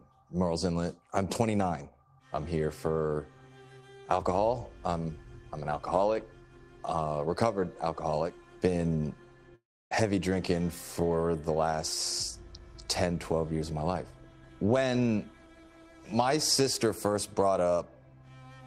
Murrells Inlet. I'm 29. I'm here for alcohol. I'm, I'm an alcoholic, uh, recovered alcoholic. Been heavy drinking for the last 10, 12 years of my life. When my sister first brought up